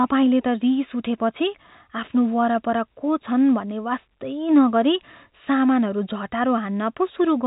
तपाईँले त रिस उठेपछि आफ्नो वरपर को छन् भन्ने वास्तै नगरी सामानहरू झटारो हान्न पो सुरु